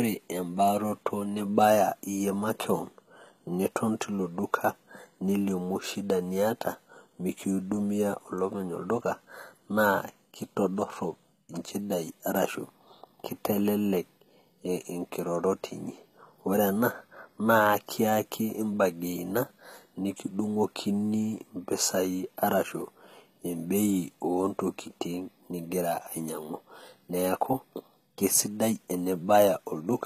ore ebaaroto nibaya iyie makewon, naa iton tilo duka nilimu shida niata, mikiudumia olopeny olduka, naa kitodorop inchidai arashu kitelelek inkirorot inyi, ore ena naa ekiyaki i burgainer, nikidung'okini i mpisai arashu ebei oontokitin nigira ainyiang'u. neeku isidai enibaya olduka.